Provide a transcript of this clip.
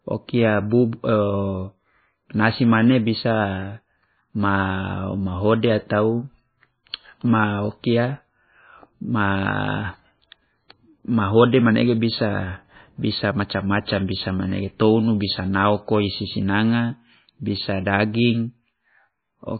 o kia nasi mane bisa ma hode atau ma o kia ma- ma- ma hode manege bisa bisa macam macam bisa mane tounu, bisa naoko i si sinanga, bisa daging o